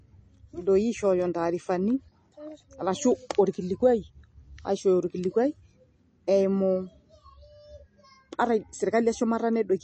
doi aishooyo ntaarifani arashu orkilikwai aishooyo orkilikwai eimuu, ata serkali eshumata nedoiki